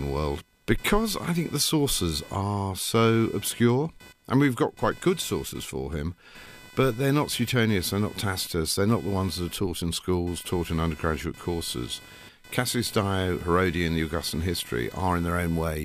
world because I think the sources are so obscure and we've got quite good sources for him, but they're not Suetonius, they're not Tacitus, they're not the ones that are taught in schools, taught in undergraduate courses. Cassius Dio, Herodian, the Augustan history are in their own way